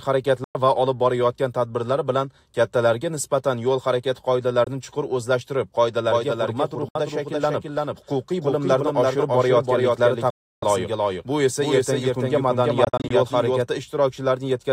sa'y-harakatlari va olib borayotgan tadbirlari bilan kattalarga nisbatan yo'l harakati qoidalarini chuqur o'zlashtirib, qoidalarga hurmat ruhida shakllanib, huquqiy bilimlarni oshirib borayotganliklari loyiq. Bu esa ertangi kunga madaniyatli yo'l harakati ishtirokchilarini yetkazib